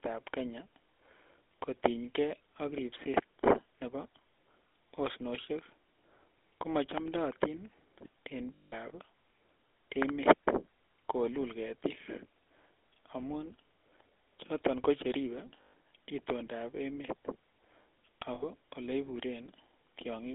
Kenya kotinygei ak ripset nebo osnoshek komachomdoyotin en biikab emet kolul ketik amun choton kocheriben itondoab emet ako ole iburen tiyong'ikab